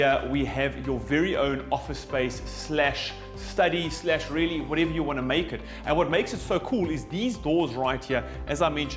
here we have your very own office space slash study slash really whatever you want to make it. And what makes it so cool is these doors right here, as I mentioned,